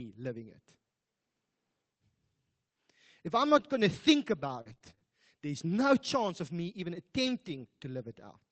living it. If I'm not going to think about it, there's no chance of me even attempting to live it out.